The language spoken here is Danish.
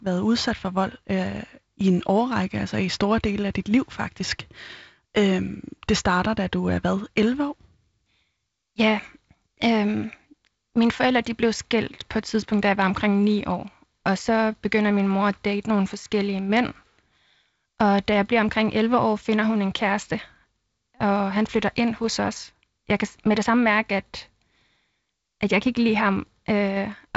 været udsat for vold øh, i en årrække, altså i store dele af dit liv faktisk. Øhm, det starter, da du er hvad, 11 år? Ja, øhm, mine forældre de blev skilt på et tidspunkt, da jeg var omkring 9 år. Og så begynder min mor at date nogle forskellige mænd. Og da jeg bliver omkring 11 år, finder hun en kæreste. Og han flytter ind hos os. Jeg kan med det samme mærke, at, at jeg kan ikke lide ham, øh, og